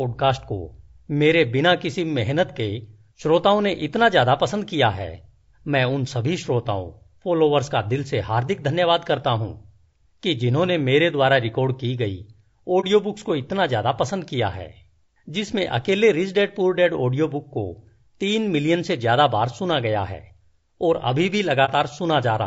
podcast को मेरे बिना किसी मेहनत के श्रोताओं ने इतना ज़्यादा पसंद किया है मैं उन सभी श्रोताओं फॉलोवर्स का दिल से हार्दिक धन्यवाद करता हूँ कि जिन्होंने मेरे द्वारा रिकॉर्ड की गई ऑडियो बुक्स को इतना ज़्यादा पसंद किया है जिसमें अकेले rich dad poor dad audio book को तीन मिलियन से ज़्यादा बार सुना गया है और अभी भी लगातार सुना जा